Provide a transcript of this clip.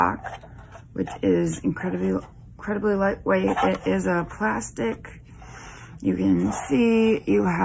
which is incredibly, incredibly lightweight. It is a plastic. You can see you